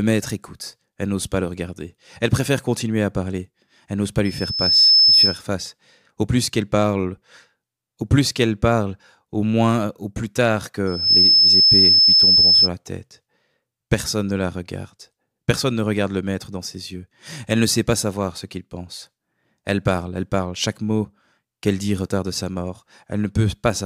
maître écoute. Elle n'ose pas le regarder. Elle préfère continuer à parler. Elle n'ose pas lui faire, lui faire face. Au plus qu'elle parle, au plus qu'elle parle, au moins, au plus tard que les épées lui tomberont sur la tête. Personne ne la regarde. Personne ne regarde le maître dans ses yeux. Elle ne sait pas savoir ce qu'il pense. Elle parle, elle parle. Chaque mot qu'elle dit retarde sa mort. Elle ne peut pas